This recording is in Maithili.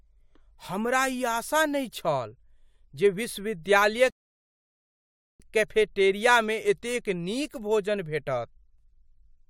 हमरा ई आशा नहि छल जे विश्वविद्यालयक कैफेटेरियामे एतेक नीक भोजन भेटत।